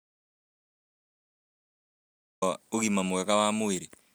wa ũgima mwega wa mwĩrĩ